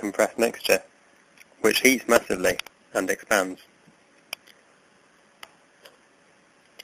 compressed mixture, which heats massively and expands.